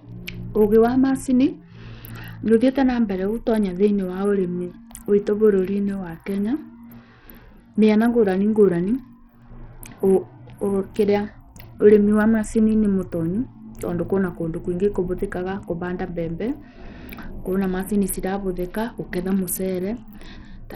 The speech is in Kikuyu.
Ũũgĩ wa macini nĩũthiĩte na mbere gũtonya thĩ-inĩ wa ũrĩmi witũ bũrũri-inĩ wa Kenya, mĩena ngũrani ngũrani. Ũrĩmi wa macini nĩmũtonyu tondũ kwĩna kũndũ kũingĩ kũbũthĩkaga kũbanda mbembe, kwĩna macini cirabũthĩka kũgetha mucere. Ta